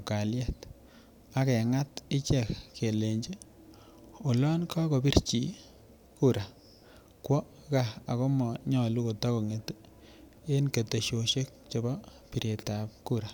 kalyet pakeng'at ichek kelenji olon kakopir chi kura kowo kaa ako manyalu kotakonget eng ketesioshek chebo biret ap kura